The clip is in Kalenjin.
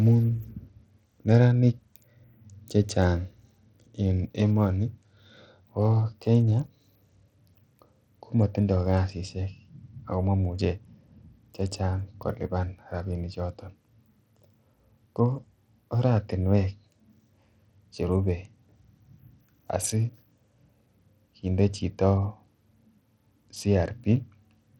ngamun neranik chechang en emoni bo Kenya komotindo kazishek ako momuche chechang kolipan rabinik choton. Ko oratinwek cherupe asi kinde chito CRB